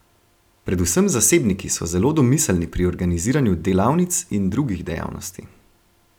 Predvsem zasebniki so zelo domiselni pri organiziranju delavnic in drugih dejavnosti.